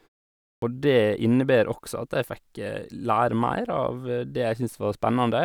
Og det innebærer også at jeg fikk lære mer av det jeg syns var spennende.